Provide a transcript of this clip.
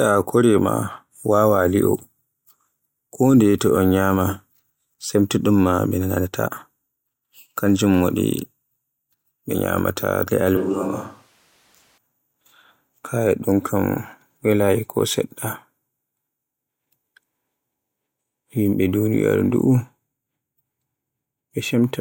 kore maa wawa li'o, kondeye so on nyamda cemtuɗum maa ɓe nanaata, hanjum waɗi ɓe nyamaata le'al wuro maa. Kaya ɗum welaayi ko seɗɗa, Aradu. Yimɓe duniyaaru ndu ɓe chemtata.